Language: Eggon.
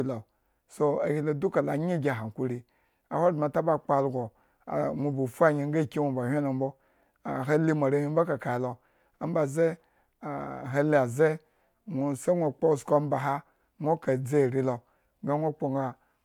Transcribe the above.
lo, so ayi lo duka la nyagi hankuri ahogbren ataba akpo algo a gno bo fu anye nga aki no ba wyen bo, hali moarenwhi bo akaka helo, amba ʒe hali aʒe gno sai nwo sko omba aha nwo ka adzi ari lo nga gno kpo nga